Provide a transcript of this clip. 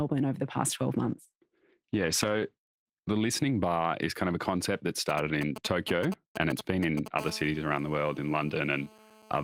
Melbourne over the past 12 months? Yeah, so the listening bar is kind of a concept that started in Tokyo and it's been in other cities around the world, in London and other big